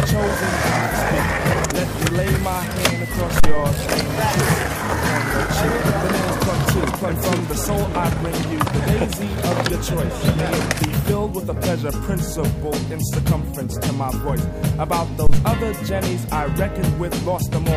the lay my hand across your... So I bring you the daisy of your choice. May it Be filled with a pleasure principle in circumference to my voice. About those other Jennies I reckoned with, lost them